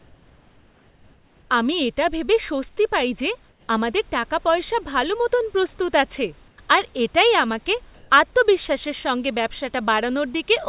আমি এটা ভেবে স্বস্তি পাই যে আমাদের টাকাপয়সা ভালো মতন প্রস্তুত আছে আর এটাই আমাকে আত্মবিশ্বাসের সঙ্গে ব্যবসাটা বাড়ানোর দিকে